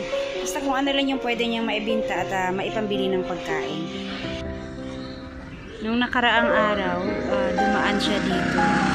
Basta kung ano lang yung pwede niyang maibenta at uh, maipambili ng pagkain. Nung nakaraang araw, uh, dumaan siya dito.